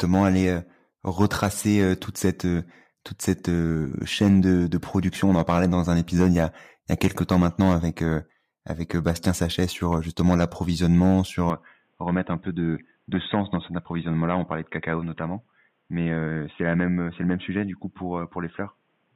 justement aller retracer toute cette toute cette euh, chaîne de, production. On en parlait dans un épisode il y a, il quelques temps maintenant avec euh, avec euh, Bastien Sachet sur justement l'approvisionnement, sur remettre un peu de, de sens dans cet approvisionnement-là. On parlait de cacao notamment, mais c'est la même c'est le même sujet du coup pour pour les fleurs.